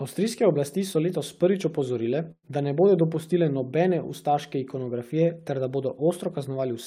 Avstrijske oblasti so letos prvič opozorile, da ne bodo dopustile nobene ustaške ikonografije ter da bodo ostro kaznovali